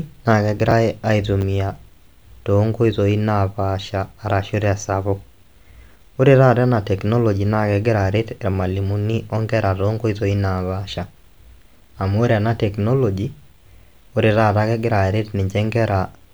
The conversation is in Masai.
naake egirai aitumia too nkoitoi napaasha arashu te sapuk. Ore taata ena teknoloji naake egira aret irmalimuni o nkera too nkoitoi napaasha amu ore ena teknoloji, ore taata kegira aret ninje nkera